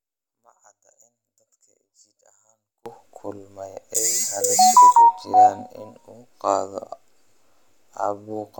Ma cadda in dadka jidh ahaan ku kulma ay halis ugu jiraan in uu qaado caabuqa